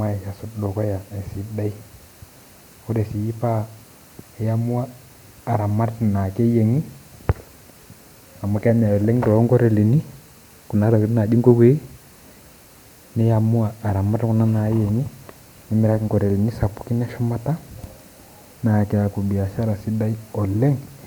maisha dukuya esidai. Ore si pa iamua aramat inaa keyieng'i, amu kenyai oleng tonkotelini kuna tokiting naji nkukui, niamua aramat kuna nayieng'i, nimiraki nkotelini sapukin eshumata, na keeku biashara sidai oleng,